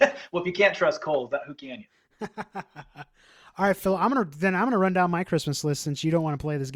well, if you can't trust Cole, who can you? All right, Phil. I'm gonna then I'm gonna run down my Christmas list since you don't want to play this